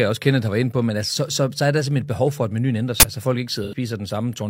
jeg også, Kenneth der var inde på, men altså, så, så, så er der simpelthen et behov for, at menuen ændrer sig, så folk ikke sidder spiser den samme Tondo